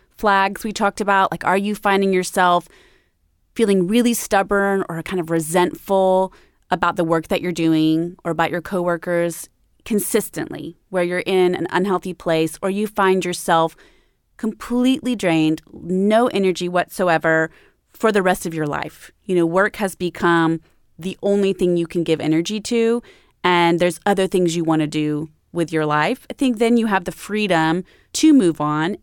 flags we talked about. Like, are you finding yourself feeling really stubborn or kind of resentful about the work that you're doing or about your coworkers consistently, where you're in an unhealthy place, or you find yourself completely drained, no energy whatsoever for the rest of your life? You know, work has become the only thing you can give energy to, and there's other things you want to do with your life. I think then you have the freedom to move on.